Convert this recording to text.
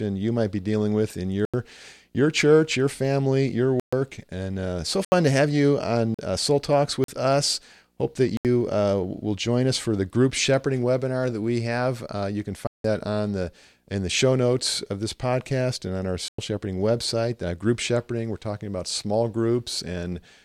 you might be dealing with in your your church, your family, your work. And uh, so fun to have you on uh, Soul Talks with us. Hope that you uh, will join us for the group shepherding webinar that we have. Uh, you can find that on the in the show notes of this podcast and on our Soul Shepherding website. Uh, group shepherding, we're talking about small groups and